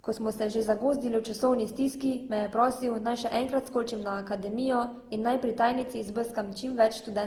Ko smo se že zagozdili v časovni stiski, me je prosil, naj še enkrat skočim na akademijo in naj pri tajnici izbrskam čim več